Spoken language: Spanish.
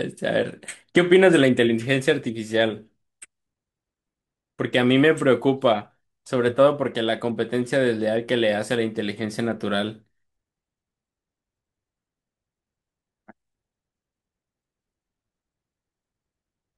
bestia, a ver, ¿qué opinas de la inteligencia artificial? Porque a mí me preocupa, sobre todo porque la competencia desleal que le hace a la inteligencia natural.